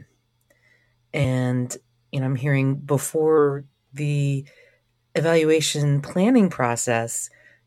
And you know, I'm hearing before the evaluation planning process,